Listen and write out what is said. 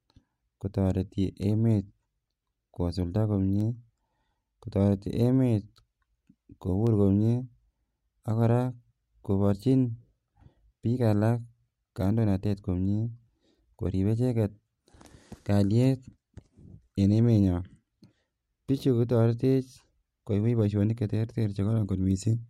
kotoreti emet kosulda komie, kobur komie ak kora koborchin biik alak kandoinatet komie. Koriib icheget kalyet eng emenyon. Bichu kotoretech koibwech boishonik cheterter chekororon kot missing